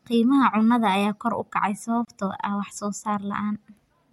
Qiimaha cunnada ayaa kor u kacay sababtoo ah wax soo saar la'aan.